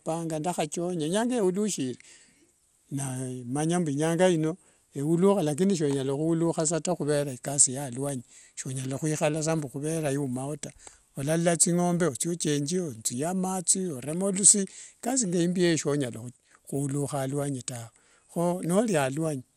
ndakhachonga, enyanga yeulushire nayr manya mbu inyanga ino eulukha lakini sonyala sa khuluha sa taa khuvera ikasi ya aluanyi sonyala khwikhala sa mbu iumao taa. Walalola thingombe othie ochienje a mathi oreme lusi. Ikasi ngembieyo sonyala khulukha aluanyi tawe. Kho nolwa aluanyi